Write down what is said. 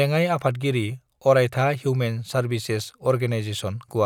लेडाइ आफादगिरि अरायथा human services organisation